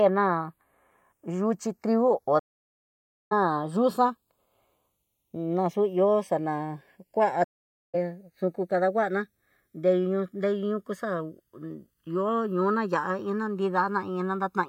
dakena yuxhi trigo o yuna na xu ihó xana kuaté xuku kadanguana, deñu deñuyuxa, ihó ñuna ya'á iná nridana iná natanini